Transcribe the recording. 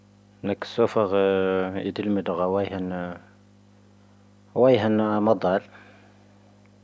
ⵏⴰⴽⴻ ⵙoⴼⴰⵇ ⴻⴷⵉⵍ ⵎⴻⴷⴰⵇ, ⵡⴰⵉⵀⴰⴰⵏ ⵎⴰⴷⴰⵔ,.